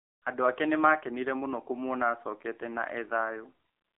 Andũ ake nĩmakenire mũno kũmwona acokete na e thayũ.